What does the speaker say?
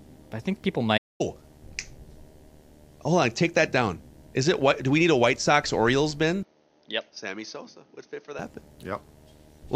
I think people might. Oh, hold on, take that down. Is it what? Do we need a White Sox Orioles bin? Yep. Sammy Sosa would fit for that bin. Yep.